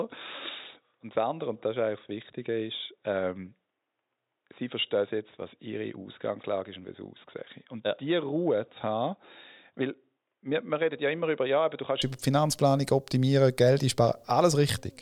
Und das andere, und das ist eigentlich das Wichtige, ist, ähm, sie verstehen jetzt, was ihre Ausgangslage ist und wie es aussieht. Und ja. die Ruhe zu haben, weil wir, wir reden ja immer über, ja, aber du kannst über die Finanzplanung optimieren, Geld einsparen, alles richtig.